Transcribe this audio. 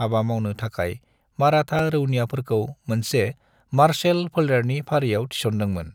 हाबा मावनो थाखाय माराठा रौनियाफोरखौ मोनसे मार्शेल फोलेरनि फारियाव थिसनदोंमोन।